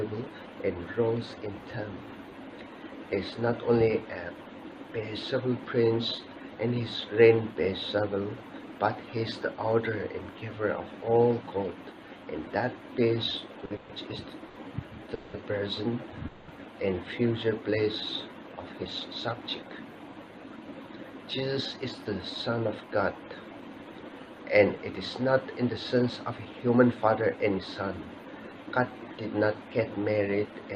people and rules in them. He is not only a peaceable prince and his reign peaceable, but he is the author and giver of all good, and that peace which is the present and future place of his subject. Jesus is the Son of God, and it is not in the sense of a human father and son. God did not get married